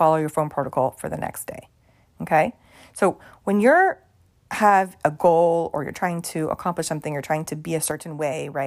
follow your phone protocol for the next day. Okay? So when you're have a goal or you're trying to accomplish something, you're trying to be a certain way, right?